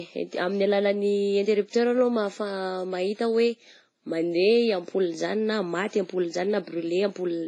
amin'ny alalany interipteur aloha ma-afa mahita hoe mandehy i ampola izany na maty i ampola zany na brulé ampola